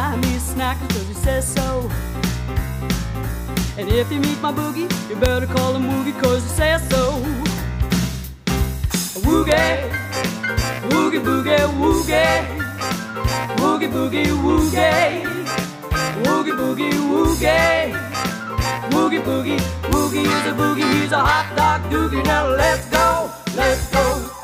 time he snackers, cause he says so. And if you meet my boogie, you better call him Woogie, cause he says so. Woogie, Woogie Boogie, Woogie, Woogie Boogie, Woogie, Woogie Boogie, Woogie, Woogie Boogie, Woogie is a boogie, he's a hot dog doogie, now let's go